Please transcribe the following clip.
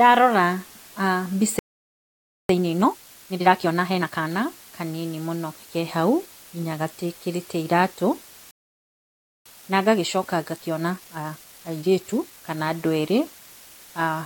ndarora mbica-inĩ ĩno nĩ ndĩrakĩona hena kana kanini mũno ke hau nginya gatiĩkĩrĩte iratũ, na ngagĩcoka ngakĩona airĩtu, kana andũ erĩ